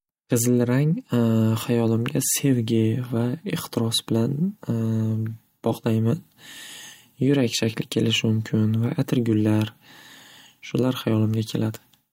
Qizil rang hayolimga sevgi va ehtiros bilan bog'layman yurak shakli kelishi mumkin va atirgullar shular hayolimga keladi.